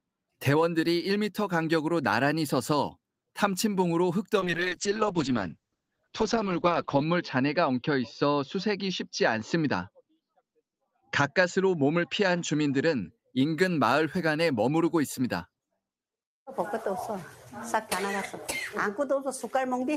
대원들이 1 m 간격으로 나란히 서서 탐침봉으로 흙더미를 찔러보지만 토사물과 건물 잔해가 엉켜 있어 수색이 쉽지 않습니다. 가까스로 몸을 피한 주민들은 인근 마을 회관에 머무르고 있습니다. 볼 것도 없어. 싹다 나갔어. 아무것도 없어. 숟갈멍디